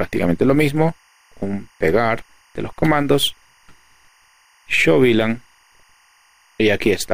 prácticamente lo mismo. Un pegar de los comandos. Show VLAN. Y aquí está.